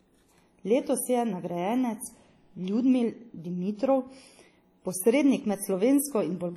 Letos je nagrajenec Ljudmil Dimitrov, posrednik med slovensko in